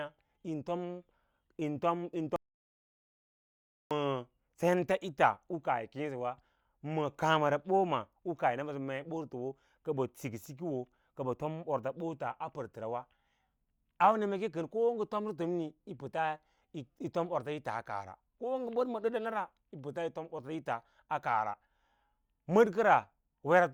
yín tom yín tom yín tom ma sentsꞌits u kaah yi nasəsəwa a kaãməra ɓoms u kaah na ɓəsə mee ɓosoto kə bə siki sikoo a kə bə tom orts ɓota a pərtərawe, auna me ke kən ko ngə tomni ngə tomni yi pəta yi tom ortaꞌits a kaah ra ko ngə bəd ma dəda nara yi pəts yi tom ortsꞌita a kaara mədəkəra wera